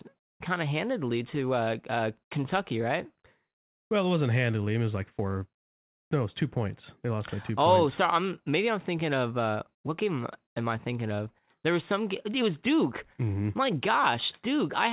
kind of handedly to uh, uh, Kentucky, right? Well, it wasn't handedly. It was like four. No, it was two points. They lost by two. Oh, points. so I'm maybe I'm thinking of uh, what game am I thinking of? There was some. It was Duke. Mm-hmm. My gosh, Duke! I